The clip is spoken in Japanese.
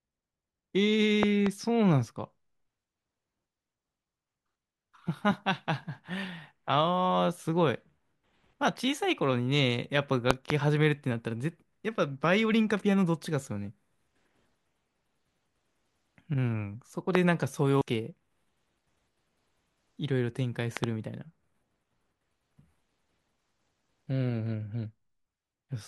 ええそうなんですか。ああ、すごい。まあ、小さい頃にね、やっぱ楽器始めるってなったら、ぜ、やっぱバイオリンかピアノどっちかっすよね。うん。そこでなんか素養け、いろいろ展開するみたいな。うんうんうん。いやす